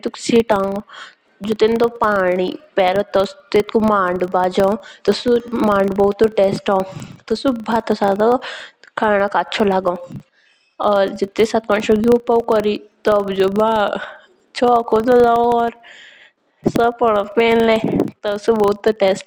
होन।